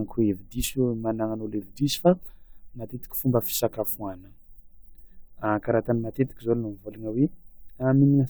hoe hevidiso na agnanan'olo hevidiso, matetiky fomba fisakafoagnana, kara ataony matetiky zao olo mivolagna hoe mihignana